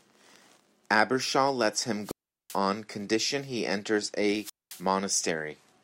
Abbershaw lets him on condition he enters a monastery.